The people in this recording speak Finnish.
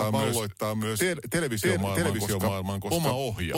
valloittaa myös te- televisiomaailman, koska